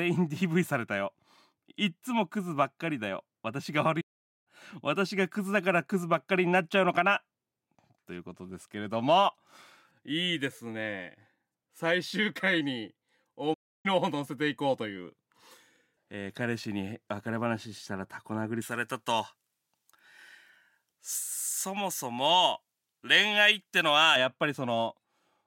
員 DV されたよいっつもクズばっかりだよ私が悪私がクズだからクズばっかりになっちゃうのかなということですけれどもいいですね最終回に思のを乗せていこうという、えー、彼氏に別れ話したらタコ殴りされたとそもそも恋愛ってのはやっぱりその